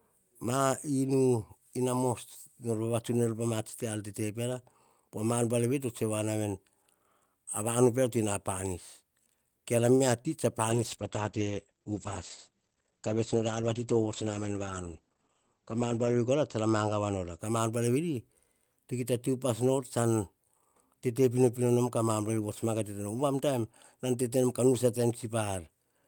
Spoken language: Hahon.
ina inu ina mos, nor vava tsun nor, ma tsi ar tete peara, pa mar buanavi to tsoe woa na vene, a vanu peara in panis, ke yiara ti tsa panis pa tate upas. Ka vets nor a ar vati to vovots na ma en vanu. Ka mar bua na vi kora tsa ra mangava nora, ka mar buar veni kita te upas tsan tete pino, pino nom ka mar veri vots ma umbam taim nan tete nom ka. nu sataim tsi pa ar,